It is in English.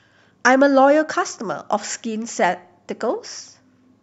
I'm a loyal customer of Skin Ceuticals